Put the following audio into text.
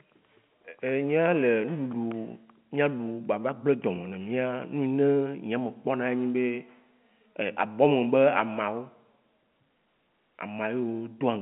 nyea le nuɖuɖu mia ɖu bava gble ɖome ne mia, nu yi ne nyea me kpɔna ye nyi be, e abɔme be amawo, ama eyiwo do